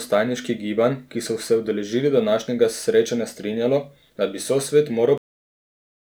vstajniških gibanj, ki so se udeležili današnjega srečanja, strinjalo, da bi sosvet moral